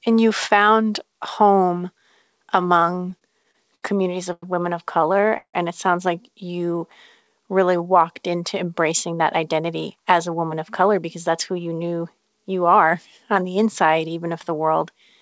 and you found home among communities of women of color, and it sounds like you really walked into embracing that identity as a woman of color because that's who you knew you are on the inside, even if the world